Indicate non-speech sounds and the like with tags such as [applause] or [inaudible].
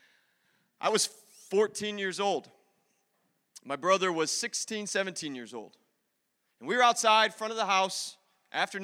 [laughs] I was 14 years old. My brother was 16, 17 years old. And we were outside, front of the house, afternoon,